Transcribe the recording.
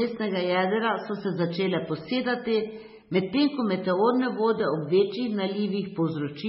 mestnega jedra so se začele posedati, medtem ko meteorne vode ob večjih nalivih povzročijo